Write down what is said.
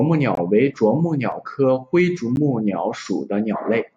木鸟为啄木鸟科灰啄木鸟属的鸟类